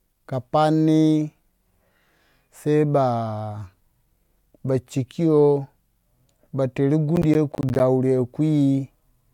ka panni sei ba chikiyoh ba tweri gundu yoh ku gauriyoh kwi